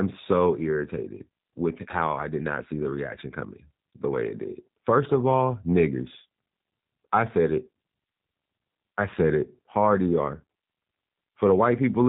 am so irritated with how I did not see the reaction coming the way it did. First of all, niggers. I said it. I said it. Hard ER. For the white people